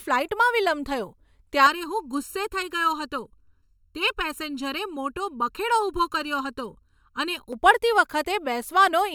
ફ્લાઈટમાં વિલંબ થયો ત્યારે હું ગુસ્સે થઈ ગયો હતો. તે પેસેન્જરે મોટો બખેડો ઊભો કર્યો હતો અને ઉપડતી વખતે બેસવાનો